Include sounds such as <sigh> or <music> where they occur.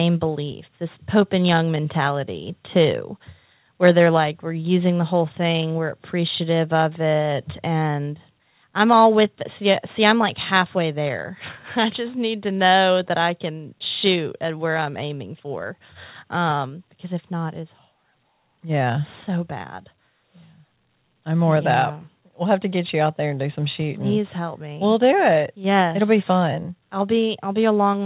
belief this pope and young mentality too where they're like we're using the whole thing we're appreciative of it and i'm all with this yeah, see i'm like halfway there <laughs> i just need to know that i can shoot at where i'm aiming for um, because if not it's horrible yeah so bad yeah. i'm more yeah. that We'll have to get you out there and do some shooting. Please help me. We'll do it. Yes. It'll be fun. I'll be I'll be along